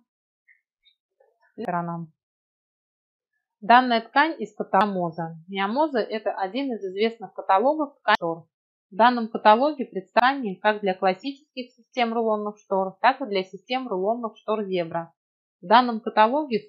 – сторона. Данная ткань из каталога Миамоза. Миамоза – это один из известных каталогов тканей штор. В данном каталоге представлены ткани как для классических систем рулонных штор, так и для систем рулонных штор «Зебра». В данном каталоге